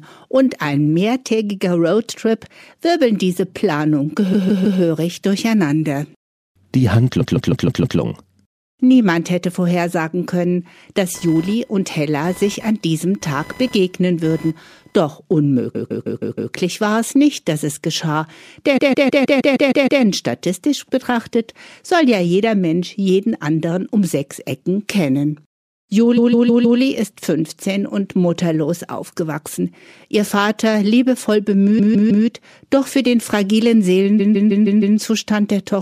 und ein mehrtägiger Roadtrip wirbeln diese Planung gehörig durcheinander. Die Handlung Niemand hätte vorhersagen können, dass Juli und Hella sich an diesem Tag begegnen würden. Doch unmöglich war es nicht, dass es geschah, denn statistisch betrachtet soll ja jeder Mensch jeden anderen um sechs Ecken kennen. Juli ist 15 und mutterlos aufgewachsen. Ihr Vater, liebevoll bemüht, doch für den fragilen Seelenzustand der